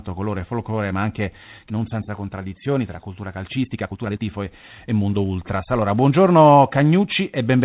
colore e folklore, ma anche che non senza contraddizioni tra cultura calcistica, cultura del tifo e, e mondo ultras. Allora, buongiorno Cagnucci e benvenuto